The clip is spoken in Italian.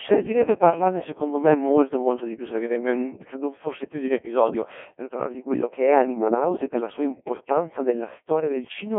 servirebbe parlarne secondo me molto molto di più, servirebbe mm, credo forse più di un episodio per parlare di quello che è Animal House e per la sua importanza nella storia del cinema